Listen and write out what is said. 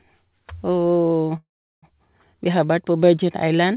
Og vi har vært på Virgin Island.